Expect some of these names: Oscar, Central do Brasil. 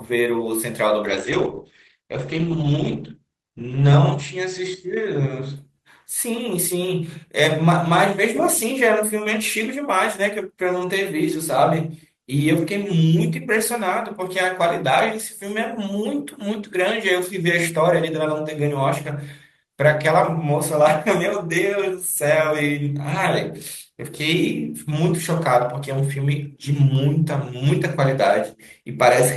ver o Central do Brasil, eu fiquei muito. Não tinha assistido. Sim, sim. É, ma- mas mesmo assim já era um filme antigo demais, né, que eu- pra eu não ter visto, sabe? E eu fiquei muito impressionado, porque a qualidade desse filme é muito, muito grande. Aí eu fui ver a história ali dela não ter ganho o Oscar para aquela moça lá, meu Deus do céu, e ai, eu fiquei muito chocado porque é um filme de muita, muita qualidade e parece que